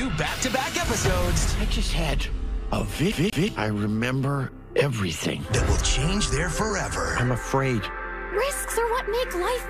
new back-to-back -back episodes. I just had a vision. I remember everything that will change there forever. I'm afraid. Risks are what make life